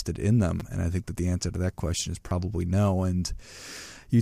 in them? And I think that the answer to that question is probably no. And you